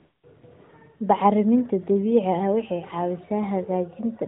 Bacriminta dabiiciga ah waxay caawisaa hagaajinta